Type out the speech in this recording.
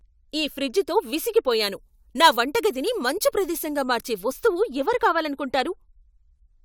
ఈ ఫ్రిజ్తో విసిగిపోయాను. నా వంటగదిని మంచు ప్రదేశంగా మార్చే వస్తువు ఎవరు కావాలనుకుంటారు?